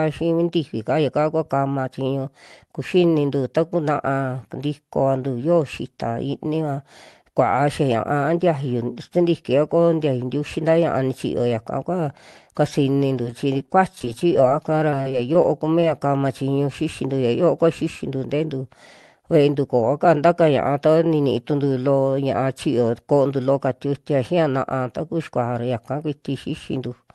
xii mi ntifi ka, yakaa kua kama chiñu kuxinintu taku na'a tikovantu yio xita i'iniva kua'a xa ñiaa a tiayu sintiki a koo tiayu ntiuxi nta ñia'a nichiyo yaka kua kasinintu chi kuachi chio'aka ra ya yo'o kumia kama chiñu xixintu, ya yo'o kua xixintu nte'entu ve'entu kooka ta'aka ña'a niituntu loo ñiaa chiyo ko'ontu loo ka tiutia xia na'a taku xikuaja ra yaka kuiti xixintu.